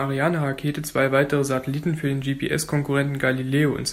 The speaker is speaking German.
Ariane-Rakete zwei weitere Satelliten für den GPS-Konkurrenten Galileo ins